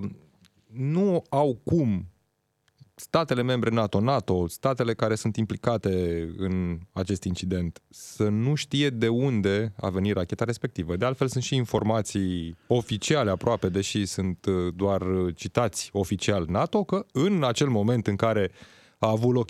nu au cum statele membre NATO, NATO, statele care sunt implicate în acest incident, să nu știe de unde a venit racheta respectivă. De altfel, sunt și informații oficiale aproape, deși sunt uh, doar uh, citați oficial NATO, că în acel moment în care a avut loc